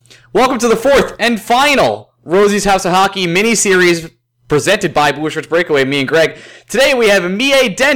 Welcome to the fourth and final Rosie's House of Hockey mini series presented by Blueshirts Breakaway. Me and Greg. Today we have Miye